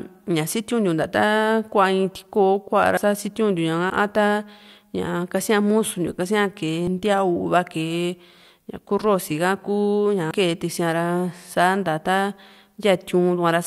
ña sitiuntiu nta tá kuaa in tikoo kua ra sá sitiuntiu ña´ha a tá ña tá kasíaa musu ntiu kee ntíaa u´va kee ñaku rroci ha kúu kee tisi´a ra sa´nta tá ya tiu´n tukua ra